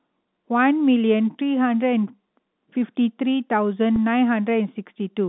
one million three hundred and fifty three thousand nine hundred and sixty two